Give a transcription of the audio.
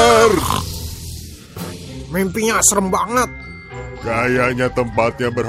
Mimpinya serem banget. Kayaknya tempatnya